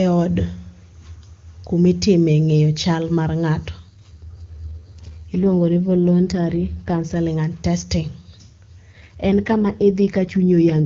eod kuma itime ng'eyo chal mar ng'ato. Iluongo ni voluntary counseling and testing. En kama idhi ka chunyi oyangoni.